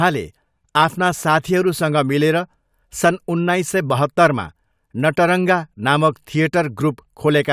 सिम्हाले आफ्ना साथीहरूसँग मिलेर सन् उन्नाइस सय बहत्तरमा 'नटरङ्गा' नामक थिएटर ग्रुप खोलेका